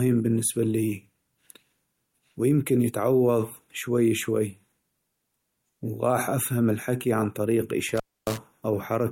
مهم بالنسبة اللي ويمكن يتعوض شوي شوي وغاح أفهم الحكي عن طريق إشارة او حركة